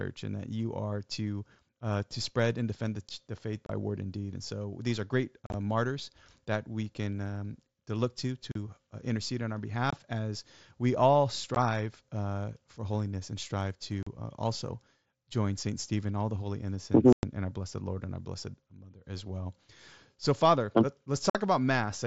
church and that you are to uh, to spread and defend the, the, faith by word and deed. And so these are great uh, martyrs that we can um, to look to to uh, intercede on our behalf as we all strive uh, for holiness and strive to uh, also join Saint Stephen, all the holy innocents, mm-hmm. and, and, our blessed Lord and our blessed Mother as well. So, Father, mm. let, us talk about Mass. I